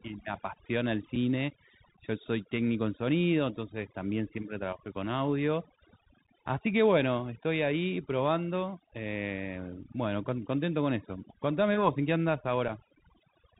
me apasiona el cine. Yo soy técnico en sonido, entonces también siempre trabajé con audio. Así que bueno, estoy ahí probando. eh, bueno, con- contento con eso. Contame vos, ¿en qué andás ahora?